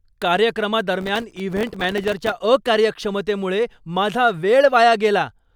कार्यक्रमादरम्यान इव्हेंट मॅनेजरच्या अकार्यक्षमतेमुळे माझा वेळ वाया गेला